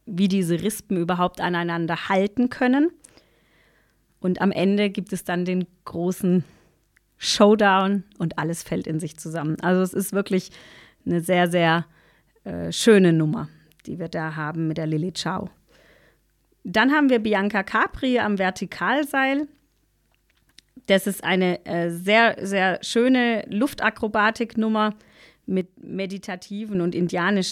wie diese Rispen überhaupt aneinander halten können. Und am Ende gibt es dann den großen Showdown und alles fällt in sich zusammen. Also es ist wirklich eine sehr, sehr äh, schöne Nummer, die wir da haben mit der Lilly Ciao. Dann haben wir Bianca Capri am Vertikalseil. Das ist eine äh, sehr, sehr schöne Luftakrobatiknummer mit meditativen und indianischen